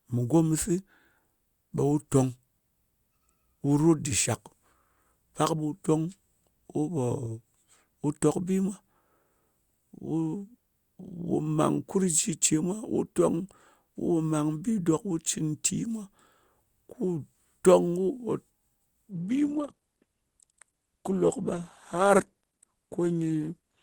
Mɨ gomɨsɨ, ɓe wu tong kɨ rot dɨ shak. Pak mu tong, ɓu pò, wu tok bi mwa, wu mang kurnzhi ce mwa. Wu tong ku mang bi dòk wu cɨn nti mwa. Ku tong ku, ɓot, bi mwa. Kɨ lok ɓe hart ko nyɨ,